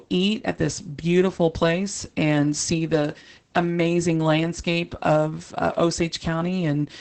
eat at this beautiful place and see the amazing landscape of uh, Osage County and